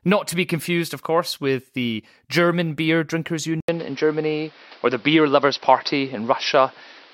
not to be confused, of course, with the German Beer Drinkers Union in Germany or the Beer Lovers Party in Russia.